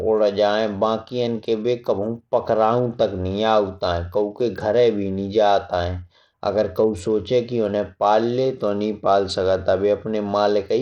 उड़ जाए। बाकी लोगन के बे पकड़ौ तक नइआइट आवत आये। कऊ के घरे भी नइआइट आवत आये। कऊ सोचे कि उन्हे पाल ले तो नइ पाल सकत आए बे अपने मालिकाई